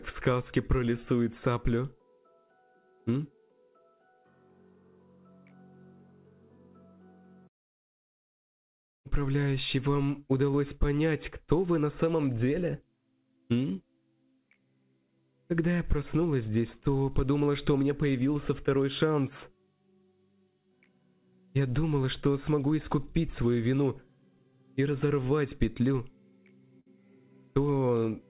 в сказке про лесу и цаплю. Управляющий, вам удалось понять, кто вы на самом деле? М? Когда я проснулась здесь, то подумала, что у меня появился второй шанс. Я думала, что смогу искупить свою вину и разорвать петлю. То,